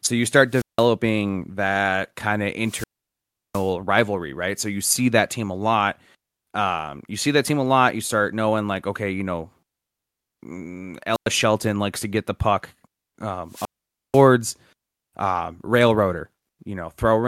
So you start developing that kind of rivalry, right? So you see that team a lot. Um, you see that team a lot. You start knowing, like, okay, you know, mm, Ella Shelton likes to get the puck um, boards. Um, railroader, you know, throw her